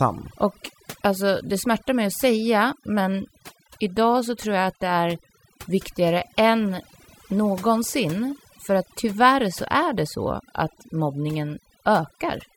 Och alltså, det smärtar mig att säga, men idag så tror jag att det är viktigare än någonsin. För att tyvärr så är det så att mobbningen ökar.